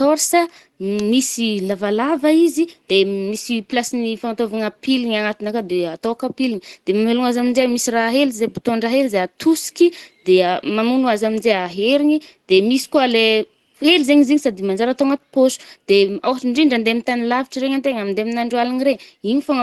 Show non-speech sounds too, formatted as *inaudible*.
tôrsa, *hesitation* misy i lavalava izy i, de *hesitation* misy plasy fantôvagna piligny anatigny akà de atô akà piligny. De mamelogno azy aminje misy raha hely zay, bouton-draha hely zay atosiky de *hesitation* mamogno anazy aherigny. De misy koà le, fo hely zaigny zigny sady manjary atô anaty poche. De ôhatry ndrindra ande amy tagny lavitry regny tegna mande amin’andro aligny re, igny fôgna